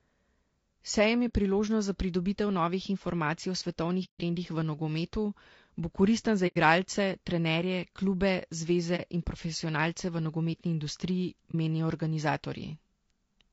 Sejem je priložnost za pridobitev novih informacij o svetovnih trendih v nogometu, bo koristen za igralce, trenerje, klube, zveze in profesionalce v nogometni industriji, menijo organizatorji.